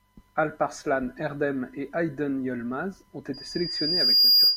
Alparslan Erdem et Aydın Yılmaz ont été sélectionnés avec la Turquie